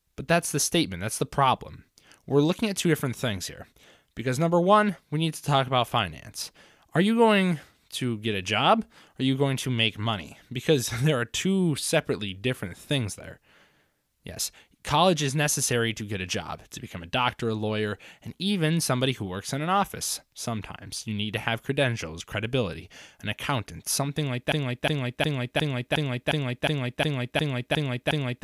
But that's the statement, that's the problem. We're looking at two different things here. Because number 1, we need to talk about finance. Are you going to get a job? Are you going to make money? Because there are two separately different things there. Yes, College is necessary to get a job, to become a doctor, a lawyer, and even somebody who works in an office. Sometimes you need to have credentials, credibility, an accountant, something like that, college